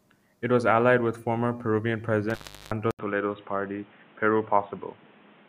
It was allied with former Peruvian president Alejandro Toledo's party, Peru Possible.